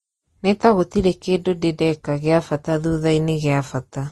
Ni ta gũtiri kindũ ndi ndĩĩka gia bata thutha-ini gia bata.